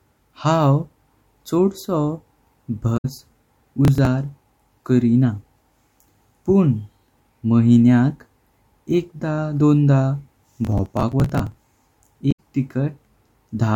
हांव चौदसों बस उजाड कारीना पण महिना एकदा दोनदा भावपाक वाटाणा। टिकट